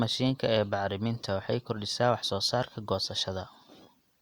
mashiinka ee bacriminta waxay kordhisaa wax soo saarka goosashada.